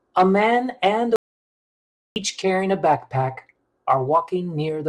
A man and each carrying a backpack, are walking near